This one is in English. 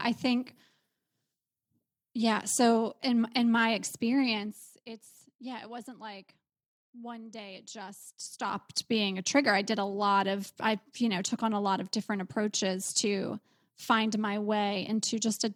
I think yeah, so in in my experience, it's yeah, it wasn't like one day it just stopped being a trigger. I did a lot of I you know, took on a lot of different approaches to find my way into just a